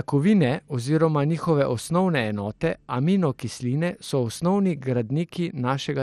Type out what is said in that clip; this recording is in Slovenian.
Beljakovine oziroma njihove osnovne enote, aminokisline, so osnovni gradniki našega